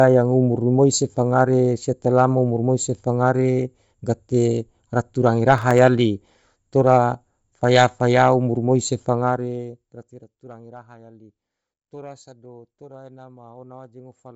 yang umur rimoi se fangare, setelah umur rimoi se fangare gate ratu range raha yali, tora faya-faya umur moi se fangare gate ratu range raha yali, tora sado tora ena ma ona waje ngofa